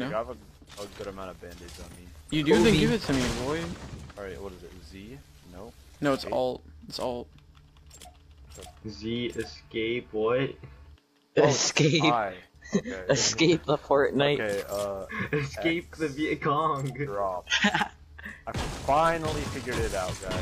Like, I have a, a, good amount of bandages on me. You do? Then give it to me, boy. Alright, what is it? Z? No. No, it's Eight. alt. It's alt. Z escape what? Oh, escape. Okay. escape the Fortnite. Okay, uh, escape X the Viet Cong. Drop. I finally figured it out, guys.